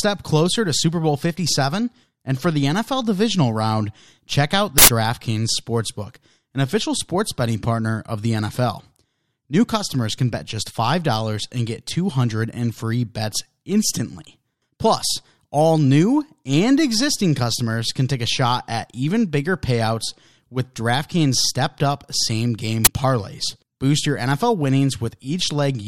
step closer to Super Bowl 57, and for the NFL divisional round, check out the DraftKings Sportsbook, an official sports betting partner of the NFL. New customers can bet just $5 and get 200 in free bets instantly. Plus, all new and existing customers can take a shot at even bigger payouts with DraftKings stepped up same game parlays. Boost your NFL winnings with each leg